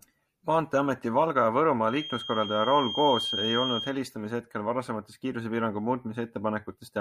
Maanteeameti Valga- ja Võrumaa liikluskorraldaja Raul Goos ei olnud helistamise hetkel varasematest kiiruspiirangu muutmise ettepanekutest